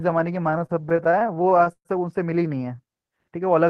जमाने की मानव सभ्यता है वो आज तक उनसे मिली नहीं है ठीक है वो अलग